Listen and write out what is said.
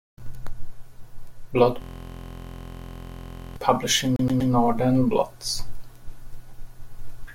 BlotBase publishing northern blots.